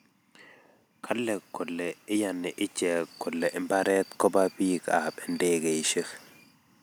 kale kole iani ichek kole mbaret kobo bik ab ndegeishek